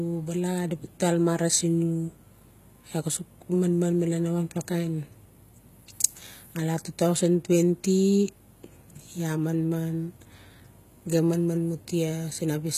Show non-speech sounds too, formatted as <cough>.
u bala di ba tal mara siin iu iaa ga suk manman malen wanpla kain <noise> a la two thou <noise> twenty ia manman gem manman mu sin abia